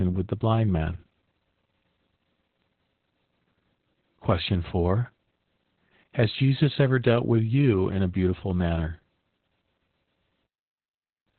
with the blind man? Question four Has Jesus ever dealt with you in a beautiful manner?